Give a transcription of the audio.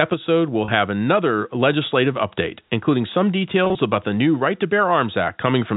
episode will have another legislative update, including some details about the new Right to Bear Arms Act coming from